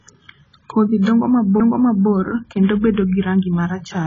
Kodhi dongo mabor kendo bedo gi rangi ma rachar